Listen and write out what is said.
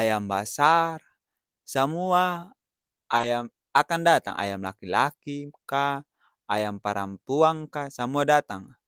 ayam basar, samua ayam akang datang. Ayam laki-laki ka, ayam parampuang ka, samua datang.